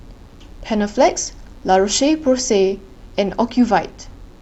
Panaflex La Roche Porsay and Ocuvite